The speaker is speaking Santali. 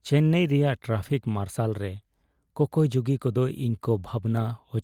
ᱪᱮᱱᱱᱟᱭ ᱨᱮᱭᱟᱜ ᱴᱨᱟᱯᱷᱤᱠ ᱢᱟᱨᱥᱟᱞ ᱨᱮ ᱠᱚᱠᱚᱭ ᱡᱩᱜᱤ ᱠᱚᱫᱚ ᱤᱧ ᱠᱚ ᱵᱷᱟᱵᱽᱱᱟ ᱦᱚᱪᱚ